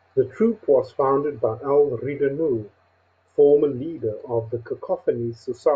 The troupe was founded by Al Ridenour, former leader of the Cacophony Society.